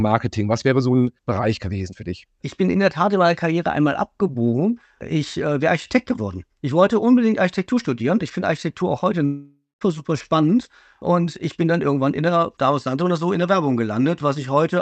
Marketing? Was wäre so ein Bereich gewesen für dich? Ich bin in der Tat in meiner Karriere einmal abgebogen. Ich wäre Architekt geworden. Ich wollte unbedingt Architektur studieren. Ich finde Architektur auch heute super spannend. Und ich bin dann irgendwann in der ja damals und so, in der Werbung gelandet, was ich heute